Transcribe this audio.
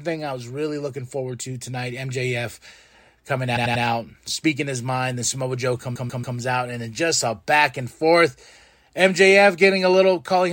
thing I was really looking forward to tonight, MJF coming out, speaking his mind. Then Samoa Joe comes out, and then just a back and forth. MJF getting a little, calling